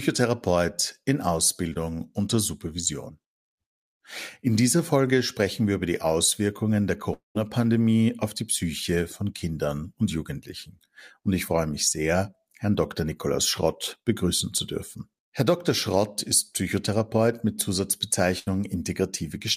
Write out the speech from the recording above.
Psychotherapeut in Ausbildung unter Supervision. In dieser Folge sprechen wir über die Auswirkungen der Corona-Pandemie auf die Psyche von Kindern und Jugendlichen. Und ich freue mich sehr, Herrn Dr. Nikolaus Schrott begrüßen zu dürfen. Herr Dr. Schrott ist Psychotherapeut mit Zusatzbezeichnung Integrative